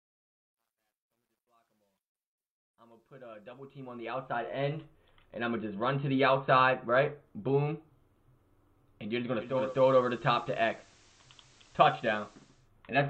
players, it does not matter. So I'm going to just block them all. I'm going to put a double team on the outside end, and I'm going to just run to the outside, right? Boom and you're just going to throw it over the top to X. Touchdown. And that's